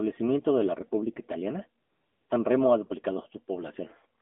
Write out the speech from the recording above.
establecimiento de la república italiana, San Remo ha duplicado su población.